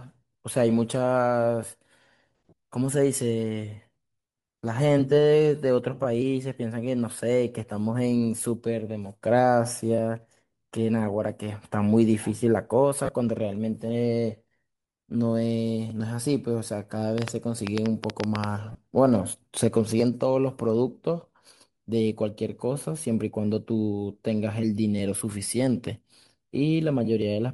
o sea, hay muchas, ¿cómo se dice? La gente de, de otros países piensa que, no sé, que estamos en superdemocracia, que en ahora que está muy difícil la cosa, cuando realmente... no es, no es así, pues, o sea, cada vez se consigue un poco más, bueno, s- se consiguen todos los productos de cualquier cosa, siempre y cuando tú tengas el dinero suficiente. Y la mayoría de las